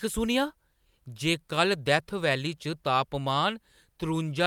सुनेआ जे कल्ल डैत्थ वैली च तापमान त्रुंजा